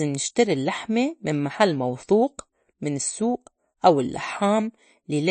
نشتري اللّحمة من محل موثوق من السّوق أو اللحّام لي